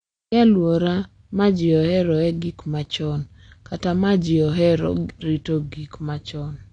E alwora ma ji oheroe gik machon kata ma ji ohero rito gik machon,